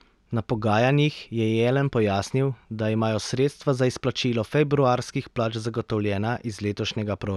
Na pogajanjih je Jelen pojasnil, da imajo sredstva za izplačilo februarskih plač zagotovljena iz letošnjega